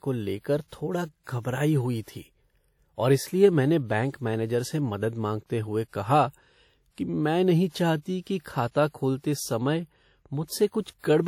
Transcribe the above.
को लेकर थोड़ा घबराई हुई थी और इसलिए मैंने बैंक मैनेजर से मदद माँगते हुए कहा कि मैं नहीं चाहती कि खाता खोलते समय मुझसे कुछ गड़बड़